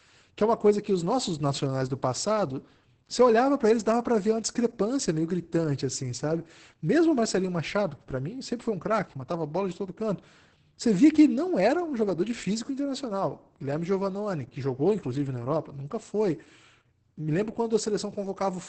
Que é uma coisa que os nossos nacionais do passado você olhava para eles, dava para ver uma discrepância meio gritante, assim, sabe? Mesmo o Marcelinho Machado, que para mim sempre foi um craque, matava a bola de todo canto, você via que ele não era um jogador de físico internacional. Guilherme Giovannone, que jogou inclusive na Europa, nunca foi. Me lembro quando a seleção convocava o